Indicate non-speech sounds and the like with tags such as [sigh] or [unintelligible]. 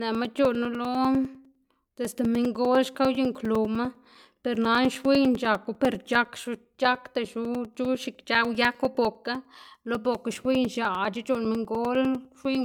nëꞌma c̲h̲uꞌnnu lo desde minngol xka uyuꞌnnkluwma per nana xwiyná c̲h̲aku per [unintelligible] x̱iꞌk uyaku boka, lo boka xwiyná x̱aꞌc̲h̲e c̲h̲uꞌnn minngol xwiy